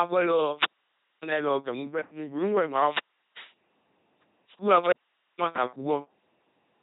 a bɔɛ lɔɔ. mu gbi mu bɛ school a